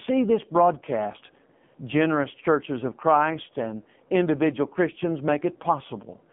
see this broadcast. Generous churches of Christ and individual Christians make it possible.